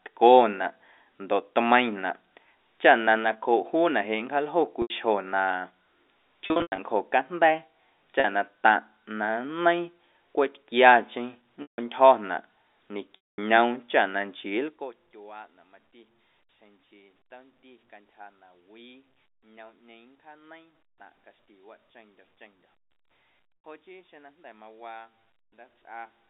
tconaꞌ ndoꞌ tmeiⁿnaꞌ chaꞌ na nacjooꞌ juunaꞌ jeꞌ nncaljo cwii xjo na chuunaꞌ ncjocajnda̱a̱ chaꞌ na taⁿꞌ na nneiiⁿ cweꞌ tquiacheⁿ nncontyjo̱naꞌ ñequio ñoom chaꞌ na nchii nlcotyuaaꞌnaꞌ mati xjeⁿ nchii tomnti cantyja na wii ñoomꞌñeeⁿ nncjaaneiiⁿ taⁿꞌ caxtiwaꞌ cheⁿndyo̱ cheⁿndyo̱ joꞌ chii xeⁿ na jnda̱ mawaa ndaatsꞌa